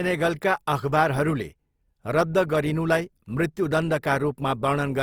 सेनेगलका अखबारहरूले रद्द गरिनुलाई मृत्युदण्डका रूपमा वर्णन